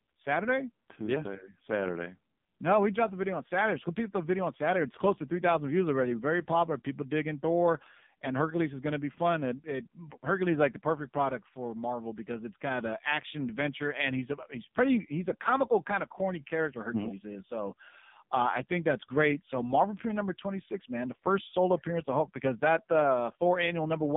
Saturday? Tuesday, yeah. Saturday. No, we dropped the video on Saturday. Go people, the video on Saturday. It's close to 3,000 views already. Very popular. People digging Thor, and Hercules is going to be fun. It, it Hercules like the perfect product for Marvel because it's kind of action adventure, and he's a, he's pretty he's a comical kind of corny character. Mm-hmm. Hercules mm-hmm. is so. Uh, I think that's great. So Marvel premiere number 26, man, the first solo appearance of Hulk because that uh, Thor annual number